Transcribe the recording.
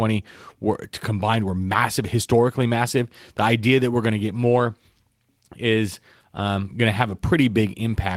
were combined were massive, historically massive. The idea that we're going to get more is um, going to have a pretty big impact